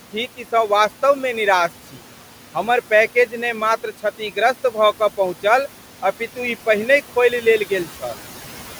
स्थितिसँ वास्तवमे निराश छी। हमर पैकेज ने मात्र क्षतिग्रस्त भऽ कऽ पहुँचल अपितु ई पहिनहि खोलि लेल गेल छल!